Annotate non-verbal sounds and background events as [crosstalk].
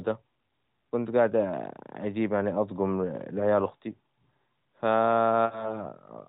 كنت قاعد [hesitation] أجيب أطقم لعيال أختي،